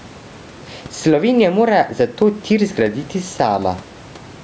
Slovenija mora zato tir zgraditi sama.